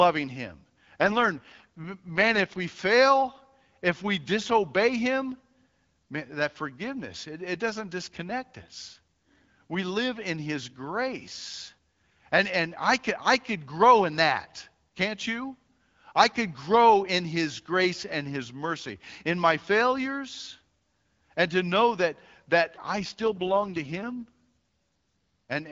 loving Him and learn man, if we fail, if we disobey Him, Man, that forgiveness, it, it doesn't disconnect us. We live in His grace. And, and I, could, I could grow in that, can't you? I could grow in His grace and His mercy. In my failures, and to know that, that I still belong to Him, and,